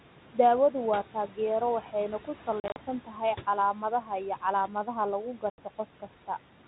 Daawadu waa taageero waxayna ku salaysan tahay calaamadaha iyo calaamadaha lagu garto qof kasta.